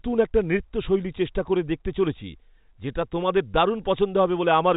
নতুন একটা নৃত্য শৈলী চেষ্টা করে দেখতে চলেছি, যেটা তোমাদের দারুণ পছন্দ হবে বলে আমার